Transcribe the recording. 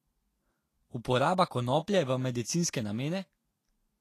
Uporaba konoplje v medicinske namene?